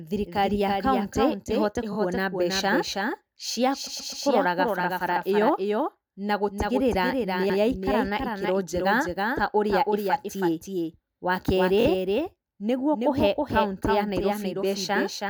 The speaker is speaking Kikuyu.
thirikari ya kauntĩ ĩhote kuona mbeca cia kũroraga barabara ĩyo na gũtigĩrĩra nĩ yaikara na ikĩro njega ta ũrĩa ĩbatiĩ. Wa kerĩ, nĩ guo kũhe kauntĩ ya Nairobi mbeca,